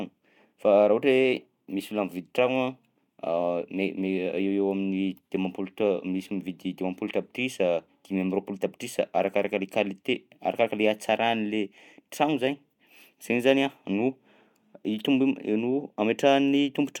fa raha ohatra hoe misy olona mividy tragno a me- me- eo ho eo amin'ny dimampolo ta- misy mividy dimampolo tapitrisa, dimy amby roapolo tapitrisa arakaraka ny qualité arakaraka le hatsaran'le tragno zainy, zainy zany a no itomb- no ametrahan'ny tompon-tragno